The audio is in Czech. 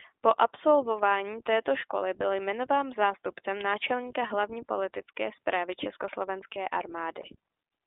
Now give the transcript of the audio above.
Po absolvování této školy byl jmenován zástupcem náčelníka Hlavní politické správy Československé armády.